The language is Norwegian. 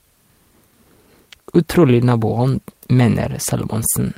Utrolig naboånd, mener Salomonsen.